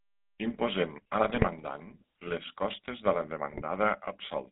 Imposem a la demandant les costes de la demandada absolta.